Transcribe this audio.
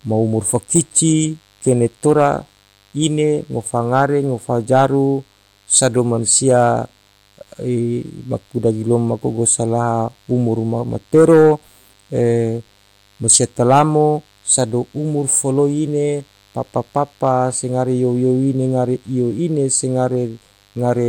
umur fakici, kene tora ine, ngofa ngare, ngofa jaru, sado mansia maku dagilom maku gosa laha, umur matero, mansia talamo, sado umur foloi ine, papa-papa se ngare you-you ine, ngare you ine se ngare